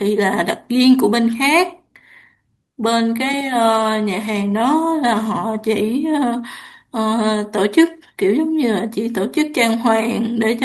thì là đặc viên của bên khác bên cái ờ, nhà hàng đó là họ chỉ ờ, ờ, tổ chức kiểu giống như là chỉ tổ chức trang hoàng để cho